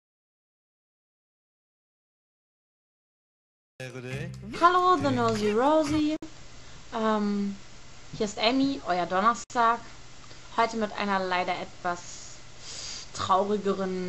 Hallo, The Nosy Rosie. Ähm, hier ist Amy, euer Donnerstag. Heute mit einer leider etwas traurigeren